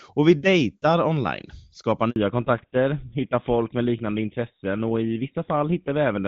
Och vi dejtar online, skapar nya kontakter, hittar folk med liknande intressen och i vissa fall hittar vi även